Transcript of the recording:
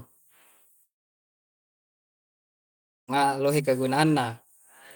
sabunga, lohe kegunaanna.